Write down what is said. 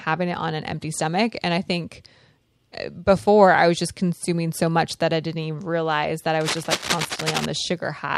having it on an empty stomach. And I think eh, before I was just consuming so much that I didn't even realize that I was just like constantly on the sugar high.